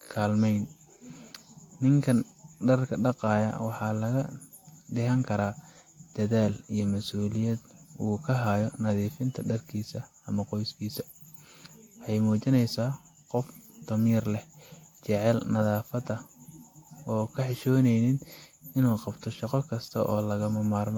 kalmeyn. Ninkan dharka daqayo waxa laga dhahani kara dadhal iyo nadifinta dharkisa ama qoyskisa, waxey mujineysa qof damir leh, jacel nadafada oo ka hishoneynin, shaqo ksto oo laga marman